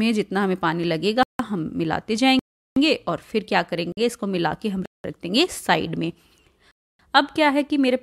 में जितना हमें पानी लगेगा हम मिलाते जाएंगे और फिर क्या करेंगे इसको मिला के हम रख देंगे साइड में अब क्या है कि मेरे